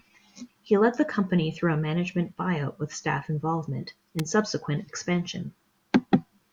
He led the company through a management buyout with staff involvement, and subsequent expansion.